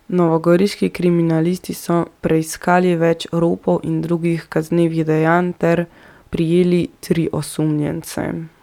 Novogoriški kriminalisti so preiskali več ropov in drugih kaznivih dejanj ter prijeli tri osumljence.